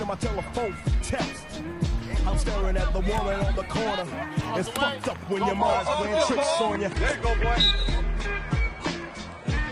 my telephone for text. I'm staring at the woman on the corner. It's fucked up when your mind's playing tricks on you. There you go, boy.